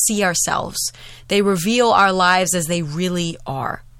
see ourselves. They reveal our lives as they really are.